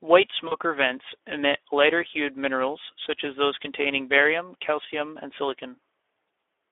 White smoker vents emit lighter-hued minerals, such as those containing barium, calcium and silicon.